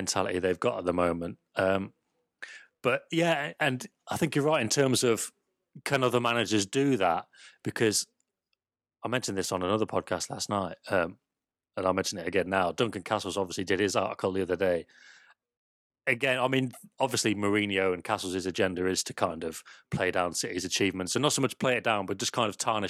mentality they've got at the moment. Um, but yeah, and I think you're right in terms of can other managers do that because I mentioned this on another podcast last night. Um, and I'll mention it again now. Duncan Castles obviously did his article the other day. Again, I mean, obviously Mourinho and Castles' agenda is to kind of play down City's achievements and not so much play it down, but just kind of tarnish